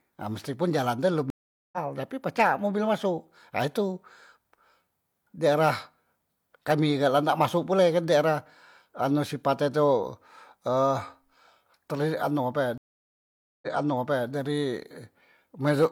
ha meskipun jalan e lom di aspal, tapi pacak mobel masok ha itu daerah kami kak, la nak masok pule kan daerah anu sipat e tu eh ter anu ape dari mer